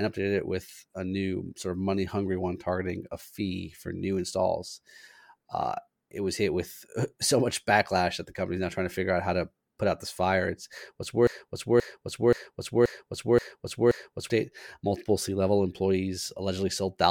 and updated it with a new sort of money hungry one targeting a fee for new installs. Uh, it was hit with so much backlash that the company's now trying to figure out how to put out this fire. It's what's worse update, multiple C-level employees allegedly sold